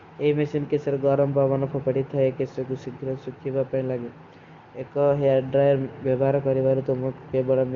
ଏକ ମେଶିନ କେସର ଗରମ ପାବାନ ପପଡୀ ଥା, ଏକ କେସର କୋ ସୁଖୀ ବାଦ ପଡୀ ଲାଗେଂ। ଏକ ହେର୍ଡ୍ରାଯର ବେବାର କରୀ ବାଦ ତୁମ୍ହୋଂ କେ ବାଦ